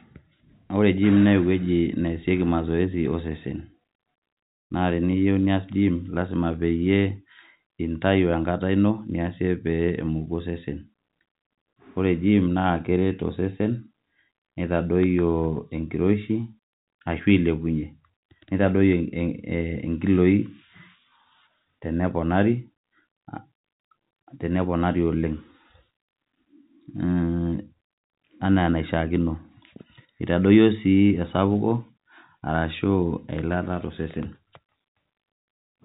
ore gym naa ewueji neesieki mazoezi osesen. Naa teniyieu niyas gym lasima peyie intayu enkata ino niasie pee emoku osesen, ore gym naa keret osesen nitadoyio enkiroshi ashu ilepunyie. Nitadoyio eh nkiloi teneponari, teneponari oleng' mmmh anaa enaishiakino itadoyio sii esapuko arashu eilata tosesen.